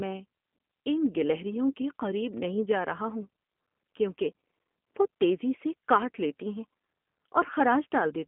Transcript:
میں ان گلہریوں کے قریب نہیں جا رہا ہوں کیونکہ وہ تیزی سے کاٹ لیتی ہیں اور خراش ڈال دیتی